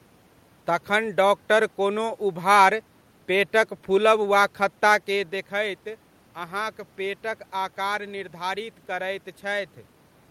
तखन डॉक्टर कोनो उभार, पेटक फूलब वा खत्ता के देखैत अहाँक पेटक आकार निर्धारित करैत छथि।